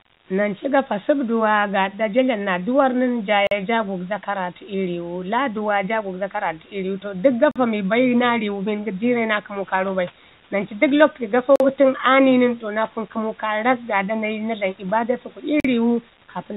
Nanci gafa səbduwa gaaɗa jaa dlama naa duuwarr nən jaaya ja gugza karratu ii riwu, laaduwa jaa gugzo karratu ii riiwu to dək gafo mii bayu naa riiwu bin jiirre naa kəmu kaarak gu bai. Nan cu də lakutu gafo gu tən aa ni nən to naa kunu kəmu kaarak gaaɗa naa yi naa dlam ibaada səku ii riiwu kaapən